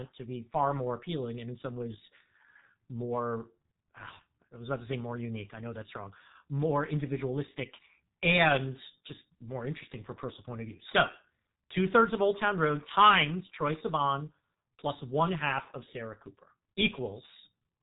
to be far more appealing and in some ways more, uh, I was about to say more unique. I know that's wrong. More individualistic and just more interesting for personal point of view. So, two thirds of Old Town Road times Troye Sivan plus one half of Sarah Cooper equals